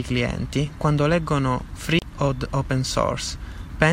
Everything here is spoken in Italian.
clienti quando leggono free od open source